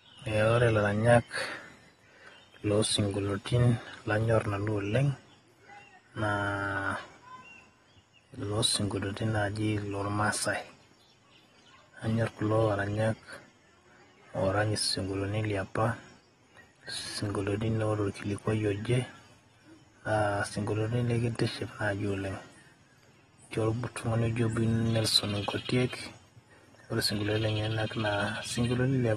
eh, ore ilaranyak losinkoliotin lanyorr nanu oleng naa ilosinkoliotin naaji lormasae anyorr kulo aranyak orany isinkolioni liapa sinkoliotin loota orkilikwai oje naa sinkoliotin linkitishipa naaji oleng etii oltung'ani oji Nelson ng'otiek ore sinkoliotin lenyenak naa sinkolioni liapa